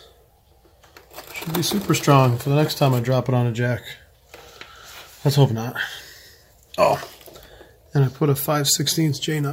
Should be super strong for the next time I drop it on a jack. Let's hope not. Oh, and I put a 5 16 J nut